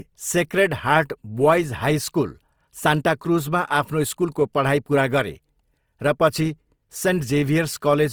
sacred Heart Boys High School, सान्टाक्रुजमा आफ्नो स्कुलको पढाइ पुरा गरे र पछि सेन्ट जेभियर्स कलेज,